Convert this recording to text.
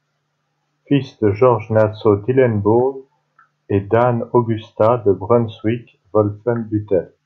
Fils de Georges de Nassau-Dillenbourg et d'Anne-Augusta de Brunswick-Wolfenbüttel.